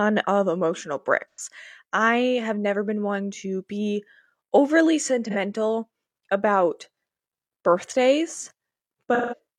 ton of emotional bricks. I have never been one to be overly sentimental about birthdays,